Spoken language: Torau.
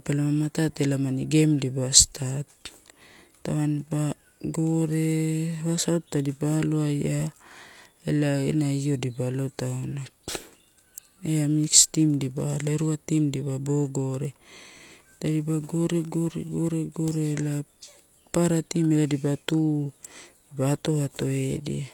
tadipalama matate ela amani game dipa start. Tamanipa gore, wasout tamanipa aloaia ele ena io dipa alo tauna eia mix team, erua team dipa bo gore, tadipa gore, gore, gore, gore ela papara team dipa tu dipa ato atoedia